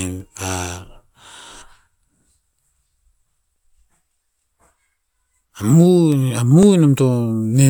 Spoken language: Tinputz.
nem. A muu- a muu enom to nem